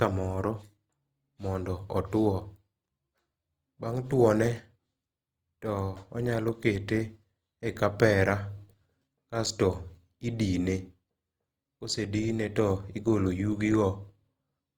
kamoro mondo otwo. Bang' twone to wanyalo kete e kapera kasto idine. Kosedine to igolo yugi go